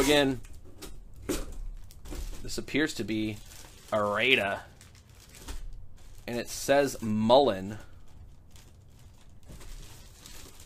again, this appears to be Areta, and it says Mullen.